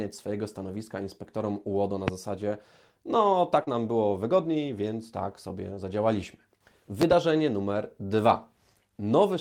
swojego stanowiska inspektorom UODO na zasadzie, no tak nam było wygodniej, więc tak sobie zadziałaliśmy. Wydarzenie numer dwa nowy